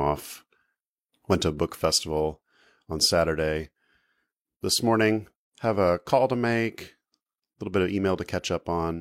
off. Went to a book festival on Saturday. This morning, have a call to make, a little bit of email to catch up on.